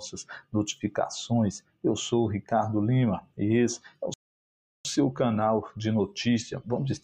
nossas notificações. Eu sou o Ricardo Lima e esse é o seu canal de notícia. Vamos estar